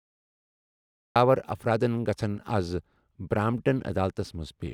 اُمیٖد شَکاوَر افرادَن گژھَن آز برامپٹنَ عدالتَس منٛز پیش۔